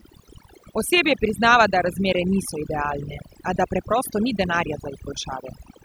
Osebje priznava, da razmere niso idealne, a da preprosto ni denarja za izboljšave.